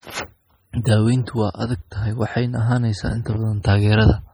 Daaweyntu waa adag tahay waxayna ahaanaysaa inta badan taageerada.